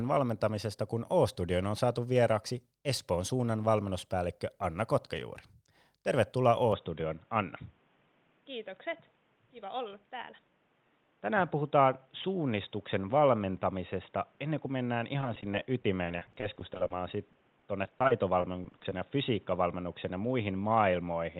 valmentamisesta, kun O-studion on saatu vieraaksi Espoon suunnan valmennuspäällikkö Anna Kotkajuuri. Tervetuloa O-studion, Anna. Kiitokset. Kiva olla täällä. Tänään puhutaan suunnistuksen valmentamisesta ennen kuin mennään ihan sinne ytimeen ja keskustelemaan sitten tuonne taitovalmennuksen ja fysiikkavalmennuksen ja muihin maailmoihin, niin